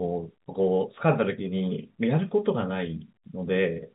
こう、こう、疲れた時にやることがないので、